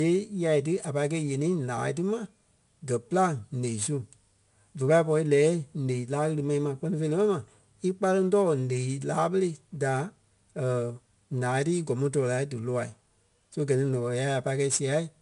yá ti a pai kɛi yenii ǹaa ti ma gɛ pîlaŋ ǹeɣii su. Ve pai pɔri lɛ́ɛ ǹeɣii laa ɣiri mɛni ma kpɛ́ni fêi lé mɛni ma, í kpáleŋ tɔɔ ǹeɣii laɓelei da ǹaa ti í gɔ̂ŋ mu tɔɔ la díloai. So gɛ ni ǹɔɔ yá a pai kɛi sia